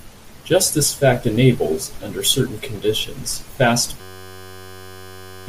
Just this fact enables, under certain conditions, fast